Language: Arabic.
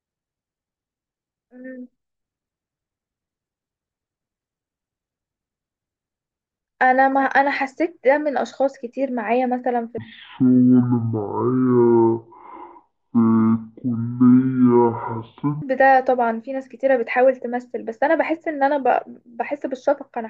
انا ما انا حسيت ده من اشخاص كتير معايا مثلا في الشغل معايا في الكلية حسيت بده طبعا في ناس كتيرة بتحاول تمثل بس انا بحس ان انا ب... بحس بالشفقة